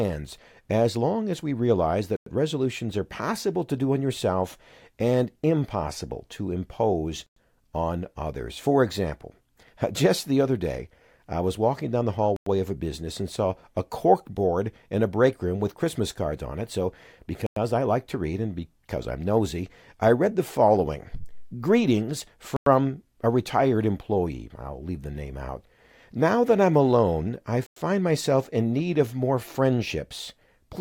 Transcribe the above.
plans as long as we realize that resolutions are possible to do on yourself and impossible to impose on others. For example, just the other day, I was walking down the hallway of a business and saw a cork board in a break room with Christmas cards on it. So, because I like to read and because I'm nosy, I read the following Greetings from a retired employee. I'll leave the name out. Now that I'm alone, I find myself in need of more friendships.